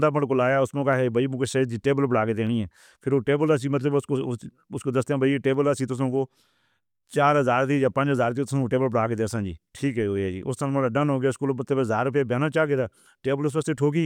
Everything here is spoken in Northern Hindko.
بانڈ دے لایا اوس وچ کا ہے بھائی کتاب سائز میز لگا دینی ہے۔ فیر اوہ میز ایسی مطلب اونوں اونوں دس۔ بھائی میز ایسی تاں اونوں چار ہزار یا پنج ہزار میز لگا دے سنجی۔ ٹھیک ہے جی اُس نے آکھا ڈن ہو گیا اونوں لوک آکھے ہزار روپے بنا چھے دے میز سیٹ ہوویگی۔